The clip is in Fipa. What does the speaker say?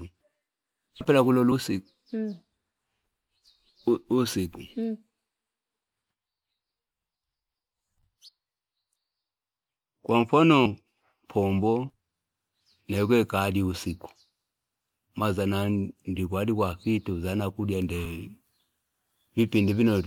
akupela akulola usiku kwa mfano mpombo nawekwene akalya usiku umazana ndi kwali kwafita umazana akulya nde vipi ndi